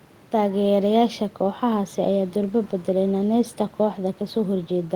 Taagerayasha kooxahaas ayaa durba bedelay naanaysta kooxaha ka soo horjeeda.